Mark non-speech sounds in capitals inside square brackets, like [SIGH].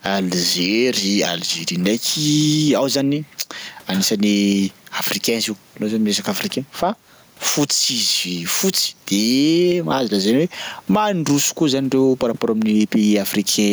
Algérie, Algérie ndraiky ao zany [NOISE] anisan'ny africain zio, nao zany miresaka africain fa fotsy izy fotsy de mahazo lazaina hoe mandroso koa zany reo par rapport amin'ny pays africain